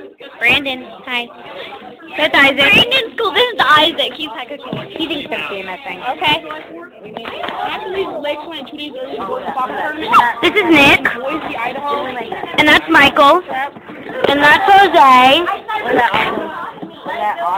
Brandon, hi. That's Isaac. Brandon's cool. This is Isaac. He's hecka cool. He thinks I'm CMS thing. Okay. Oh, this is Nick. And that's Michael. And that's Jose. Say